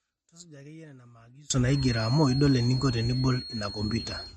tusuja ake yie nena maagizo naigero amu idol eninko tenibol ina computer